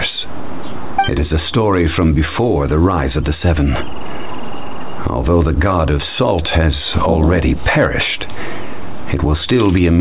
It is a story from before the Rise of the Seven. Although the god of salt has already perished, it will still be a